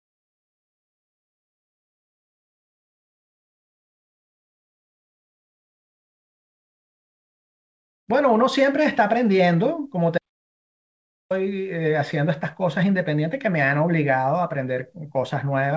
Bueno, uno siempre está aprendiendo. Como te estoy eh, haciendo estas cosas independientes que me han obligado a aprender cosas nuevas